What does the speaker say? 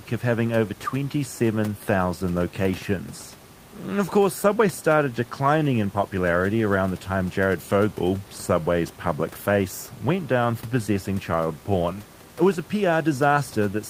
of having over 27,000 locations. Of course, Subway started declining in popularity around the time Jared Fogle, Subway's public face, went down for possessing child porn. It was a PR disaster that